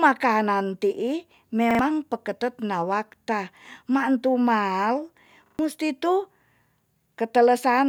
makanan ti'i memang peketek nawakta. maan tu mal musti tu ketelesanta